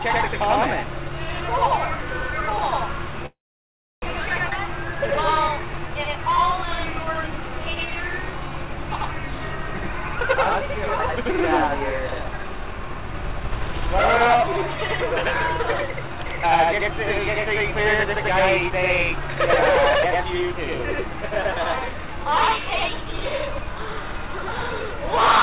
checked the comments. Cool. Cool. You check well, if all of them Jordan haters, fuck you. I think you're allowed to do that on the internet. What about... uh, just to get things clear, this is the guy he's saying yeah, F you too. I hate you. Why?